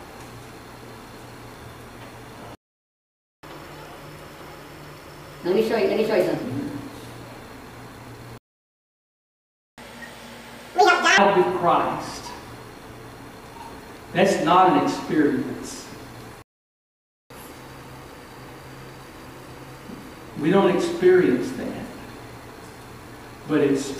Let me show you, let me show you something. We have died with Christ. That's not an experience. We don't experience that. But it's